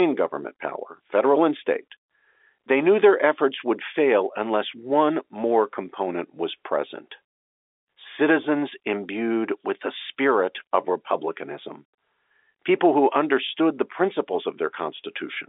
government power, federal and state, they knew their efforts would fail unless one more component was present citizens imbued with the spirit of republicanism, people who understood the principles of their Constitution,